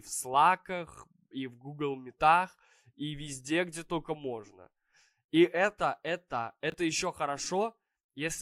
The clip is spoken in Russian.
в слаках, и в Google метах, и везде, где только можно. И это, это, это еще хорошо, если